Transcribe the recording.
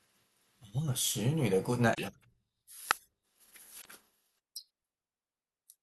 哦，使女的故哪啊？